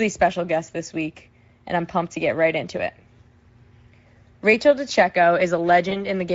special guest this week, and I'm pumped to get right into it. Rachel DeCecco is a legend in the game